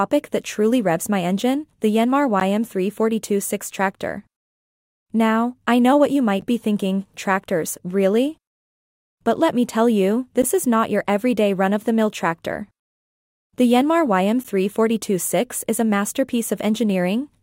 topic that truly revs my engine the Yanmar YM342 6 tractor. Now, I know what you might be thinking tractors, really? But let me tell you, this is not your everyday run of the mill tractor. The Yanmar YM342 is a masterpiece of engineering,